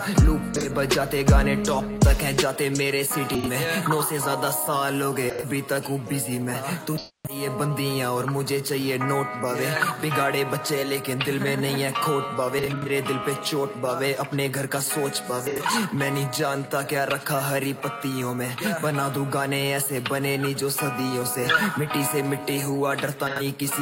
star loop पे बजाते गाने टॉप तक है जाते मेरे सिटी में नौ से ज्यादा साल हो गए अभी तक हूँ बिजी मैं तुझे चाहिए बंदियाँ और मुझे चाहिए नोट बावे बिगाड़े बच्चे लेकिन दिल में नहीं है खोट बवे मेरे दिल पे चोट बवे अपने घर का सोच बवे मैं नहीं जानता क्या रखा हरी पत्तियों में बना दू गाने ऐसे बने नहीं जो सदियों से मिट्टी से मिट्टी हुआ डरता नहीं किसी